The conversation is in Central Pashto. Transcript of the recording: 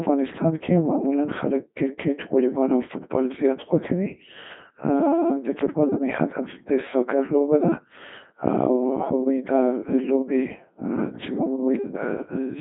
افغانستان کې معمولاً خلک کرکټ، ولیبال او فوټبال زیات خوښوي. ا د فوتبال نه مې هدف د ساکر لوبه ده، ااو هغوی دا لوبې څې ما وویل ا